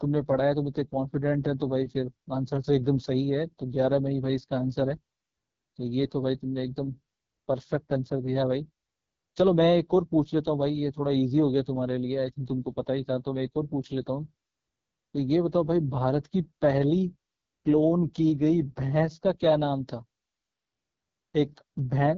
तुमने पढ़ा है तुम इतने कॉन्फिडेंट है तो भाई फिर आंसर तो एकदम सही है तो ग्यारह में ही भाई इसका आंसर है तो ये तो भाई तुमने एकदम परफेक्ट आंसर दिया भाई चलो मैं एक और पूछ लेता हूँ भाई ये थोड़ा इजी हो गया तुम्हारे लिए आई थिंक तुमको पता ही था तो मैं एक और पूछ लेता हूँ तो ये बताओ भाई भारत की पहली क्लोन की गई भैंस का क्या नाम था एक भैंस